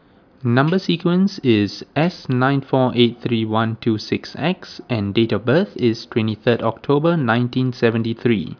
Number Sequence is S nine four eight three one two six X and date of birth is twenty third October nineteen seventy three